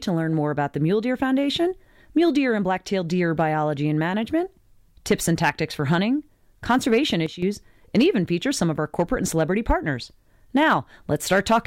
to learn more about the Mule Deer Foundation, mule deer and black-tailed deer biology and management, tips and tactics for hunting, conservation issues, and even features some of our corporate and celebrity partners. Now, let's start talking